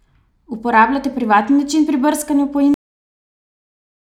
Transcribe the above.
Uporabljate privatni način pri brskanju po